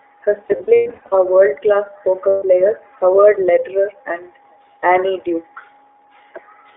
Her siblings are world-class poker players Howard Lederer and Annie Duke.